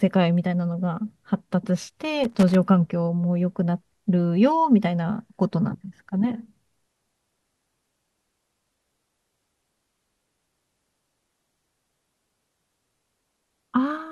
世界みたいなのが発達して、途上環境も良くなるよ、みたいなことなんですかね。あ